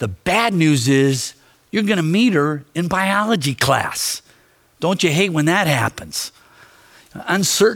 The bad news is you're going to meet her in biology class. Don't you hate when that happens? Uncertainty